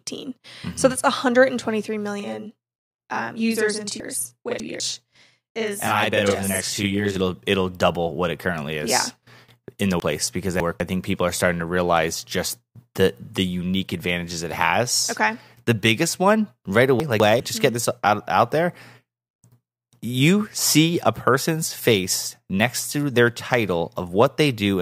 Mm-hmm. So that's 123 million um, users in two years, which is and I bet just, over the next two years it'll it'll double what it currently is. Yeah. In the workplace, because I think people are starting to realize just the the unique advantages it has. Okay. The biggest one right away, like just mm-hmm. get this out, out there. You see a person's face next to their title of what they do